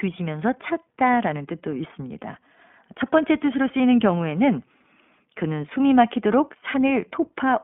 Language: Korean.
뒤지면서 찾다라는 뜻도 있습니다. 첫 번째 뜻으로 쓰이는 경우에는 그는 숨이 막히도록 산을 토파